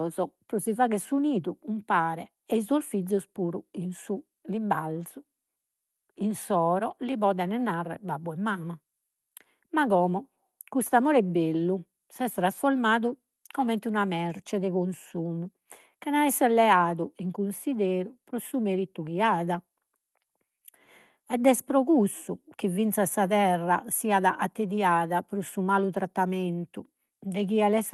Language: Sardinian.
pro si faghere su nidu umpare, ei sos fizos puru in su insoro lis poden narrere babbu e mama. Ma como custu amore bellu s'est trasformadu comente una merce de cunsumu, chena essere leadu in cunsideru pro su meritu chi at. Ed est pro cussu chi finzas sa terra siat attediada pro su malu trattamentu de chie l'est